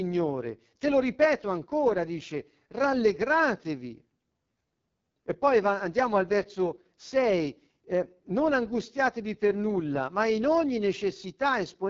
Signore. Te lo ripeto ancora, dice, rallegratevi. E poi va, andiamo al verso 6, eh, non angustiatevi per nulla, ma in ogni necessità esponete